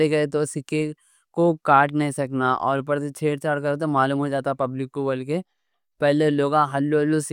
گئے تو سکے کو کٹ نہیں سکنا، اور چھیڑ چھاڑ کرے تو پبلک کو بول کے معلوم ہو جاتا۔ پہلے لوگا ہولے ہولے